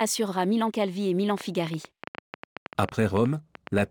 assurera Milan Calvi et Milan Figari. Après Rome, la tête